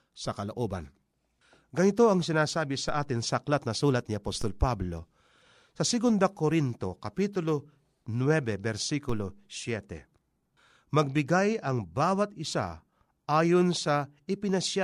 sa kalooban. Ganito ang sinasabi sa atin sa aklat na sulat ni Apostol Pablo. Sa 2 Korinto, Kapitulo 9, versikulo 7. Magbigay ang bawat isa ayon sa ipinasya